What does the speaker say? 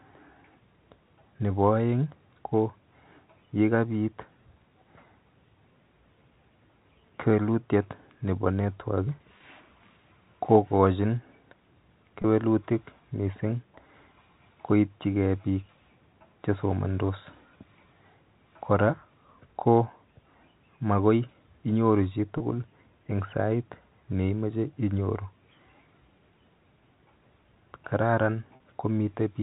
nebo oeng ko negabit kewelutiet nebo network kogojin kewelutik missing koitjigee biik chesomondos, kora ko magoi inyoru chitugul en sait neimiche inyoru, kararan komite